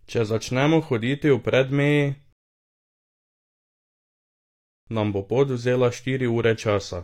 Če začnemo hoditi v Predmeji, nam bo pot vzela štiri ure časa.